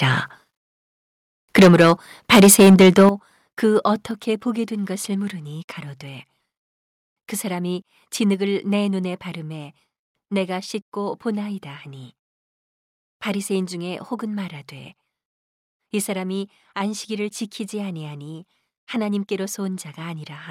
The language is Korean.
그러므로 바리새인들도 그 어떻게 보게 된 것을 물으니 가로되 그 사람이 진흙을 내 눈에 바르매 내가 씻고 보나이다 하니 바리새인 중에 혹은 말하되 이 사람이 안식일을 지키지 아니하니 하나님께로서 온 자가 아니라